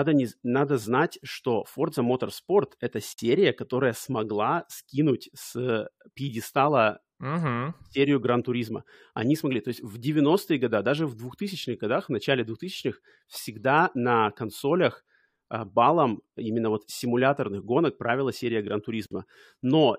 надо, не, надо знать, что Forza Motorsport — это серия, которая смогла скинуть с пьедестала uh-huh. серию Гран-туризма. Они смогли. То есть в 90-е годы, даже в 2000-х годах, в начале 2000-х, всегда на консолях — Э, балом именно вот симуляторных гонок правила серия Гран-туризма. Но